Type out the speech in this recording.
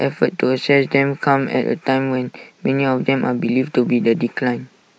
effort to assess them comes at A time when many of them are believed to be in decline